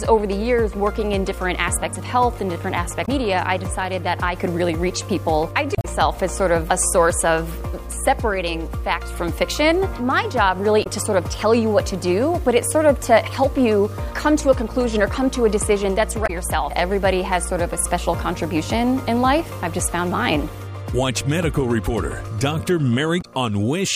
just over the years working in different aspects of health and different aspects media, I decided that I could really reach people. I do myself as sort of a source of separating fact from fiction. My job really to sort of tell you what to do, but it's sort of to help you come to a conclusion or come to a decision that's right yourself. Everybody has sort of a special contribution in life. I've just found mine. Watch medical reporter Dr. Mary on Wish